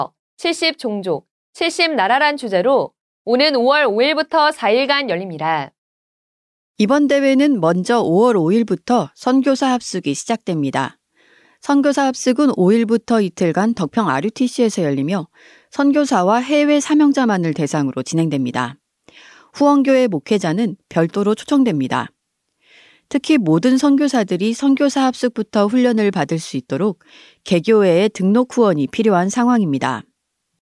70종족, 70나라란 주제로 오는 5월 5일부터 4일간 열립니다. 이번 대회는 먼저 5월 5일부터 선교사 합숙이 시작됩니다. 선교사 합숙은 5일부터 이틀간 덕평 아류티시에서 열리며 선교사와 해외 사명자만을 대상으로 진행됩니다. 후원교회 목회자는 별도로 초청됩니다. 특히 모든 선교사들이 선교사 합숙부터 훈련을 받을 수 있도록 개교회의 등록 후원이 필요한 상황입니다.